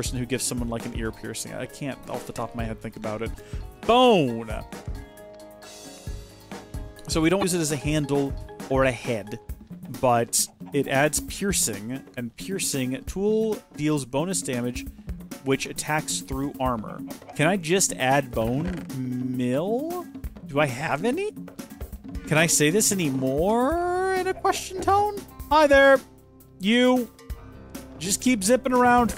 person who gives someone like an ear piercing. I can't off the top of my head think about it. Bone. So we don't use it as a handle or a head, but it adds piercing, and piercing tool deals bonus damage which attacks through armor. Can I just add bone meal? Do I have any? Can I say this anymore in a question tone? Hi there, you. Just keep zipping around,